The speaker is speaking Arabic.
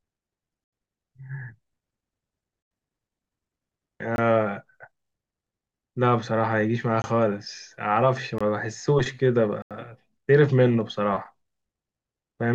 آه لا بصراحه ما يجيش معايا خالص اعرفش ما بحسوش كده بقى تعرف منه بصراحه